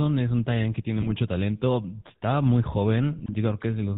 es un Tyrant que tiene mucho talento, está muy joven, yo creo que es de los